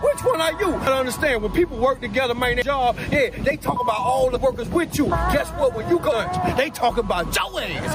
Which one are you? gotta understand, when people work together, man, job, yeah, they talk about all the co-workers with you. Guess what? When you go lunch, they talking about your ass,